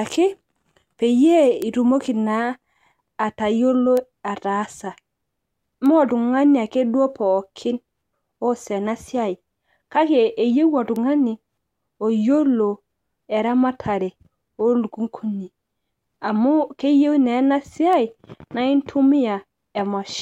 peyiee itumoki naa atayiolo ataasa. ime oltungani ake duoo pookin oos ena siai. kake eyieu oltungani oyiolo eramatare, oo luknkuni. amu keyieu naa ena siai, naa intumia emashini